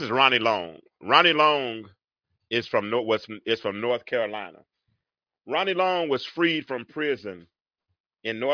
is Ronnie Long. Ronnie Long is from North was is from North Carolina. Ronnie Long was freed from prison in North